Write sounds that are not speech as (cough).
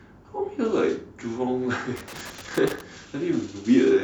how come here look like Jurong like (laughs) a bit weird